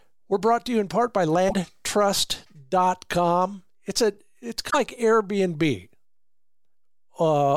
We're brought to you in part by com. It's a it's like Airbnb uh,